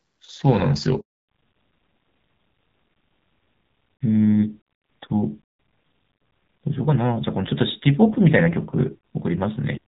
そうなんですよ。えーっと、どうしようかな。じゃあ、このちょっとシティポップみたいな曲送りますね。